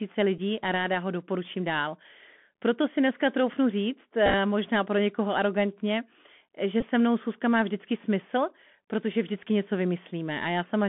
tisíce lidí a ráda ho doporučím dál. Proto si dneska troufnu říct, eh, možná pro někoho arrogantně, že se mnou Suska má vždycky smysl, protože vždycky něco vymyslíme. A já sama